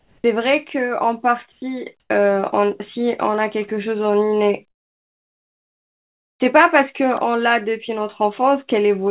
c'est vrai que en partie, euh, on- si on a quelque chose en inné C'est pas parce qu'on l'a depuis notre enfance qu'elle